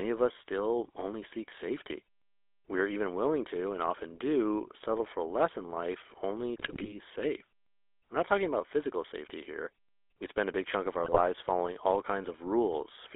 of us still only seek safety? We are even willing to, and often do, settle for less in life only to be safe. I'm not talking about physical safety here. We spend a big chunk of our lives following all kinds of rules,